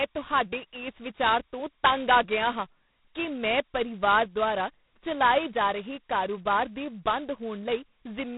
ਤੁਹਾਡੇ ਇਸ ਵਿਚਾਰ ਤੋਂ ਤੰਗ ਆ ਗਿਆ ਹਾਂ ਕੀ ਮੈਂ ਪਰਿਵਾਰ ਦੁਆਰਾ ਚੱਲਾਏ ਜਾ ਰਹੇ ਕਾਰੋਬਾਰ ਦੇ ਬੰਦ ਹੋਣ ਲਈ